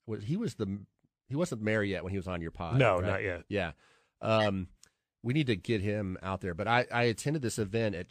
He was the he wasn't mayor yet when he was on your pod. No, right? not yet. Yeah. Um, we need to get him out there. But I, I attended this event at